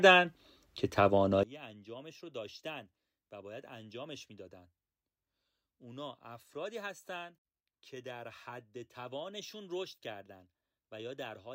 کردن که توانایی انجامش رو داشتن و باید انجامش میدادن اونا افرادی هستند که در حد توانشون رشد کردن و یا در حال